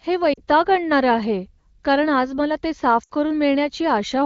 हे वैताग आणणारं आहे, कारण आज मला ते साफ करून मिळण्याची आशा